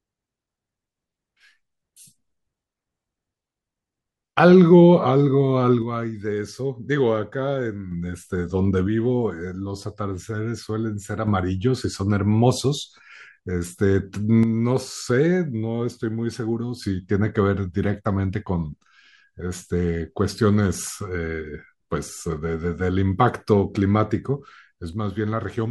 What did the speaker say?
Algo, algo, algo hay de eso. Digo, acá en este, donde vivo, eh, los atardeceres suelen ser amarillos y son hermosos. Este, t- no sé, no estoy muy seguro si tiene que ver directamente con este, cuestiones eh, pues de, de- del impacto climático, es más bien la región,